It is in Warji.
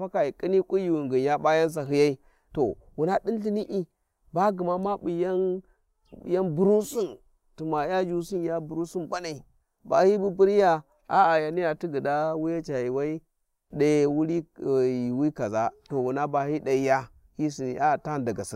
faka ghi knini kunyu ghingin ya p'a yan sahyiyai, to wuna din lthinii ba gma ma p`I yan yan burusin tuma ya zhasro ya buruşin mbanaiba hi bubunys a a yaniya tigyid wuya ca yuuwa, taye wurikaz yuuwu kaza to wins ba hi hisini a a tani daga sir